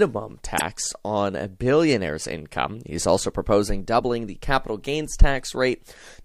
tax on a billionaire's income. He's also proposing doubling the capital gains tax rate